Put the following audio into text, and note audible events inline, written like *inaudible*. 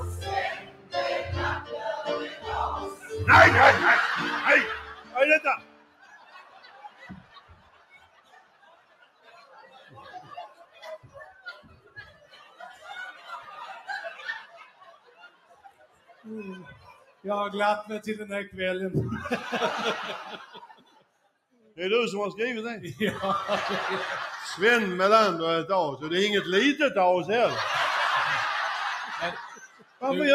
Jag har glatt mig till den här kvällen. *laughs* Det är du som har skrivit det? Sven Melander är ett as och det är inget litet as heller. Varför gör